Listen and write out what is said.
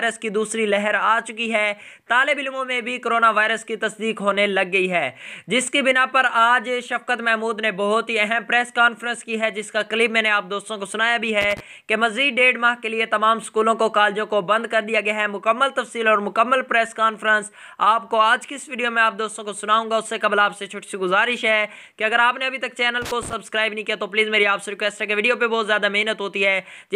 virus की दूसरी लहर आ चुकी है तालब इलमों में भी कोरोना वायरस की तस्दीक होने लग गई है जिसकी बिना पर आज शफकत महमूद ने बहुत ही अहम प्रेस कॉन्फ्रेंस की है जिसका क्लिप मैंने आप दोस्तों को सुनाया भी है कि मजीद डेढ़ माह के लिए तमाम स्कूलों को कॉलेजों को बंद कर दिया गया है मुकम्मल तफसील और मुकम्मल प्रेस कॉन्फ्रेंस आपको आज की इस वीडियो में आप दोस्तों को सुनाऊंगा उससे कबल आपसे छोटी सी गुजारिश है कि अगर आपने अभी तक चैनल को सब्सक्राइब नहीं किया तो प्लीज़ मेरी आपसे रिक्वेस्ट है कि वीडियो पर बहुत ज़्यादा मेहनत होती है